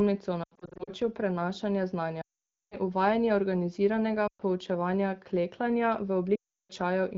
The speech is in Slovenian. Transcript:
prelomnico na področju prenašanja znanja uvajanje organiziranega poučevanja klekljanja v obliki tečajev